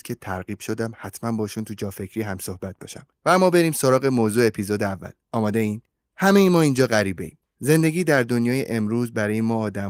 که ترغیب شدم حتما باشون تو جافکری هم صحبت باشم. و اما بریم سراغ موضوع اپیزود اول. آماده این؟ همه ای ما اینجا غریبه ایم. زندگی در دنیای امروز برای ما